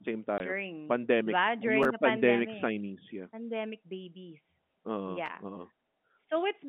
Same time. During, pandemic. Diba? During we were the pandemic, pandemic signees, yeah. Pandemic babies. Uh, yeah. uh So it's